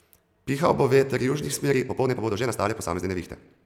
Pihal bo veter južnih smeri, popoldne pa bodo že nastale posamezne nevihte.